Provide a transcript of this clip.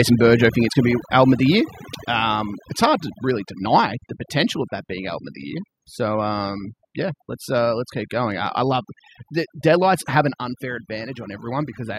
Burge. I think it's going to be album of the year. Um, it's hard to really deny the potential of that being album of the year. So um, yeah, let's uh, let's keep going. I, I love the, the Deadlights have an unfair advantage on everyone because they